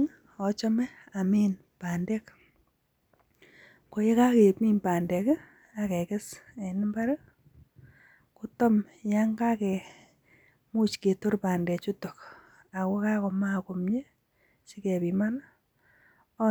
a home Amin bandeek, koyekakeminbbandek ak kegess en imbaar i,kotom yon kakemuch ketor bandechutok ak kakomaak komie. Sikepiman